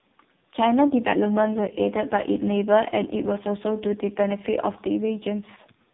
China development were aided by IT neighbour and IT was also to the benefit of the regions